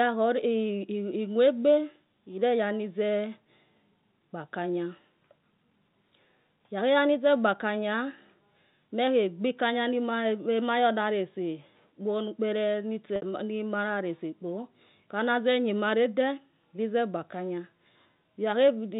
iyakhore imuaegbor a ireyani ze kpakanyo. ikuakhe yanozekpa akanya. makhegbi ekanya nayo nimolesokpo anaze anuew malade uze kpakanga